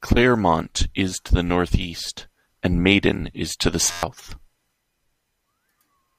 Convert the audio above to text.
Claremont is to the northeast, and Maiden is to the south.